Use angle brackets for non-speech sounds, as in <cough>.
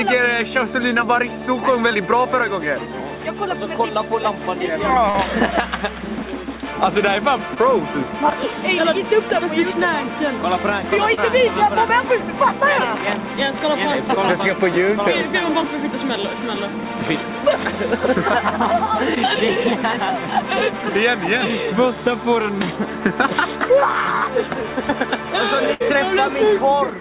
tycker Charsolina eh, Barisso sjöng väldigt bra förra gången. Jag kollar Så alltså, kolla på lampan igen. Ja. <laughs> alltså det här är fan pro typ. Ey, eh, lägg inte upp det på ljudnäken. Kolla på den. Jag är inte vidare på vem skjuter, fattar jag? Jens, kolla på hans. Jag ska på ljud. <laughs> Det blir en band som skjuter smäller. Igen, igen. Sputta på den. Alltså <laughs> ni träffar min korv.